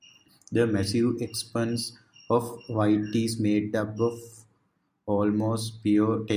The massive expanse of white is made up of almost pure